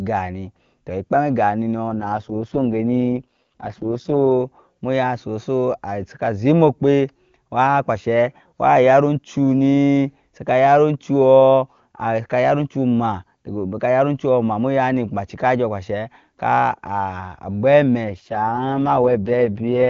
egya ni tɔɔ ekpam egyap ni nɔɔ na sɔsɔɔ gɛni a sɔsɔɔ muya asɔsɔɔ sak azit mɔɔ kpɛ wa kpashe wa yat juni saka yatma juɔɔ ma muyani ka bwɛi mɛ shang ma wa bɛbia